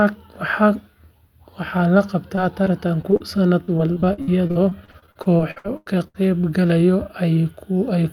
Waxaa la qabtaa tartankan sanad walba iyadoo kooxaha ka qeyb gala ay